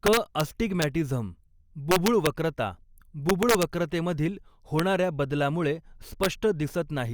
क अस्टिगमॅटिझम बुबुळ वक्रता बुबुळ वक्रतेमधील होणा या बदलामुळे स्पष्ट दिसत नाही.